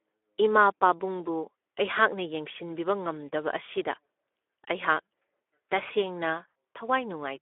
ꯏꯃꯥ ꯄꯥꯕꯨꯡꯕꯨ ꯑꯩꯍꯥꯛꯅ ꯌꯦꯡꯁꯤꯟꯕꯤꯕ ꯉꯝꯗꯕ ꯑꯁꯤꯗ ꯑꯩꯍꯥꯛ ꯇꯁꯦꯡꯅ ꯊꯋꯥꯏ ꯅꯨꯡꯉꯥꯏꯇꯕ